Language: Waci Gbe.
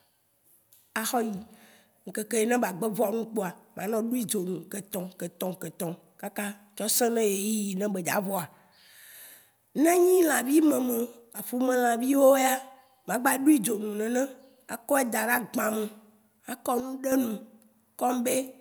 a xe yi. Ŋ'keke yi nɛ be gbé vɔ num kpoa. Ma nɔ ɖui dzo nu ŋ'kétɔ ŋ'ketɔ, ŋ'ketɔ kaka sɔ sĩ nɛ éyiyi ne be dza vɔa. Né ényi lãvi mèmè, aƒumèlãvio yéa, ma gba ɖui dzo nu nènè, akɔe daɖɛ agbãmɛ, a kɔ nu ɖénu. Kɔm be